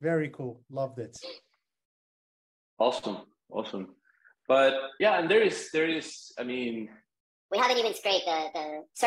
Very cool. Loved it. Awesome. Awesome but yeah, and there is there is. I mean, we haven't even scraped the the